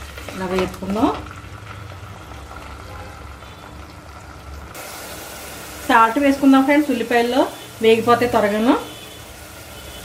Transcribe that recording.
ఇలా వేసుకుందాం సాల్ట్ వేసుకుందాం ఫ్రెండ్స్ ఉల్లిపాయల్లో వేగిపోతే త్వరగాను